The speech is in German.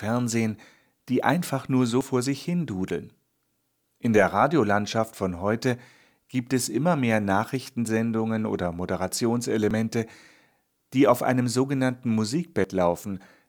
Fernsehen, die einfach nur so vor sich hindudeln. In der Radiolandschaft von heute gibt es immer mehr Nachrichtensendungen oder Moderationselemente, die auf einem sogenannten Musikbett laufen –